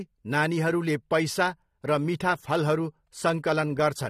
नानीहरूले पैसा र मिठा फलहरू सङ्कलन गर्छन्।